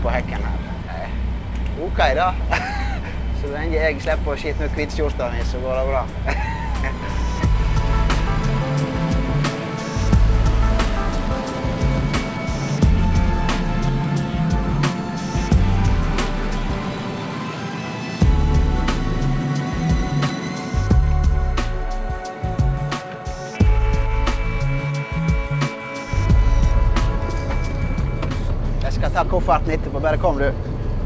på hekken her er OK, da. Så lenge jeg slipper å skite ut hvitskjorta mi, så går det bra. ta kofferten etterpå. Bare kom, du.